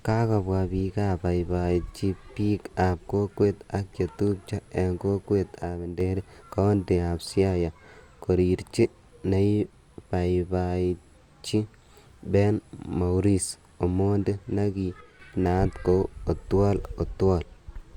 Kakobwaa piik ap baibaitchi, piik ap kokwet ak chetuupcho eng' kokwet ap Ndere, county ap siaya, korirchi neibaiabaitchi Ben Maurice Omondi ne kinaat kuu othuol othuol